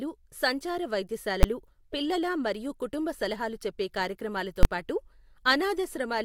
సంచార వైద్యశాలలు, పిల్లల మరియు కుటుంబ సలహాలు చెప్పే కార్యక్రమాలతో పాటు అనాథాశ్రమాలు